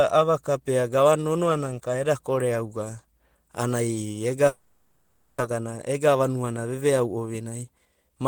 ova kapea gava na nonoana ka eda kore auga a’anai ega baga na, ega vania na ve veau ovina ma